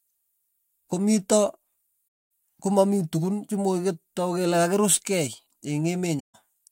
komito komamii tukun chemokoi ketau kele kakiruskei eng' emenyo,